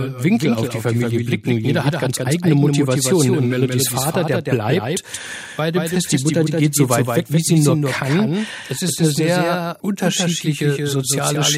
äh, Winkel auf die Familie blicken. Jeder hat ganz eigene Motivationen. Melodies Vater, der bleibt bei dem Fest. Die Mutter, die geht so weit weg, wie sie nur kann. Es ist eine sehr unterschiedliche soziale